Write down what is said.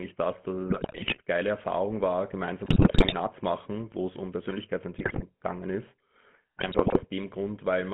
eigentlich das, dass es eine echt geile Erfahrung war, gemeinsam so ein Seminar zu machen, wo es um Persönlichkeitsentwicklung gegangen ist. Einfach aus dem Grund, weil